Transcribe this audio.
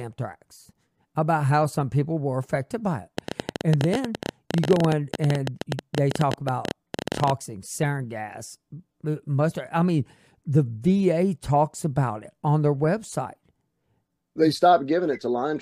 anthrax, about how some people were affected by it. And then you go in and they talk about toxic sarin gas, mustard. I mean, the VA talks about it on their website they stopped giving it to line